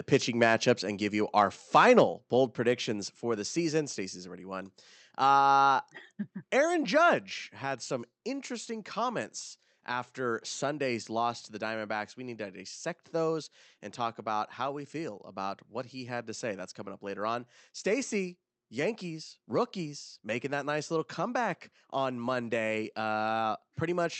pitching matchups, and give you our final bold predictions for the season. Stacey's already won. Uh, Aaron Judge had some interesting comments after Sunday's loss to the Diamondbacks. We need to dissect those and talk about how we feel about what he had to say. That's coming up later on. Stacey, Yankees, rookies, making that nice little comeback on Monday. Uh, pretty much